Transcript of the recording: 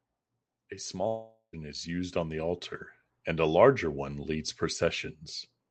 A small is used on the altar and a larger one leads processions.